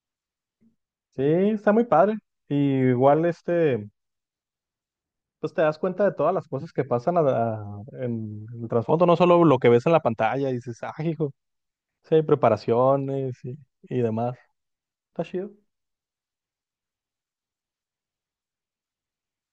Sí, está muy padre. Y igual este, pues te das cuenta de todas las cosas que pasan a- a- en el trasfondo, no solo lo que ves en la pantalla y dices, ah, hijo, sí hay preparaciones y, y demás. Está chido.